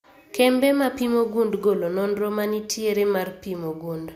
Kembe mapimo gund golo nonro manitiere mar pimo gund